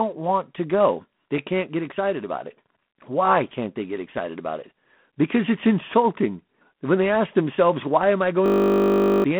don't want to go. They can't get excited about it. Why can't they get excited about it? Because it's insulting. When they ask themselves, why am I going The